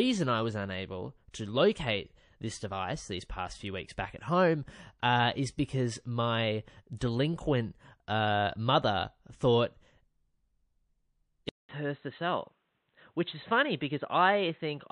reason I was unable to locate this device these past few weeks back at home uh, is because my delinquent uh, mother thought it was hers to sell which is funny because I think